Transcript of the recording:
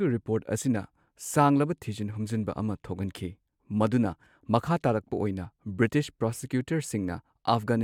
Report ꯑꯁꯤꯅ ꯁꯥꯡꯂꯕ ꯊꯤꯖꯤꯟ ꯍꯨꯝꯖꯤꯟꯕ ꯑꯃ ꯊꯣꯛꯍꯟꯈꯤ꯫ ꯃꯗꯨꯅ ꯃꯈꯥꯇꯥꯔꯛꯄ ꯑꯣꯢꯅ ꯕ꯭ꯔꯤꯇꯤꯁ ꯄ꯭ꯔꯣꯁꯤꯀ꯭ꯌꯨꯇꯔꯁꯤꯡꯅ